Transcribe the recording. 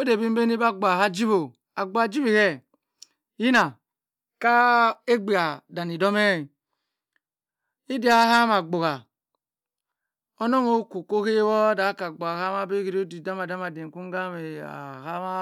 dey bi mbani bi abua ha jiwo abua aa jiwi hb yina ka akbia dia hama abua ononh okwu oko hawo dh aka abua ahama bi crodik dama damadem ki hama ahama